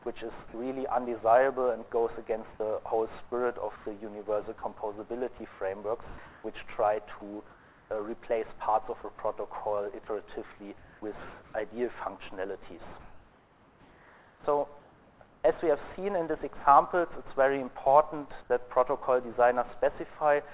which is really undesirable and goes against the whole spirit of the universal composability frameworks, which try to uh, replace parts of a protocol iteratively with ideal functionalities. So as we have seen in these examples, it's very important that protocol designers specify